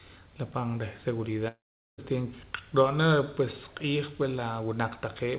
la pan reh seguridad tiene ke reh ro'na pues q'iij pue la wunaq taqee'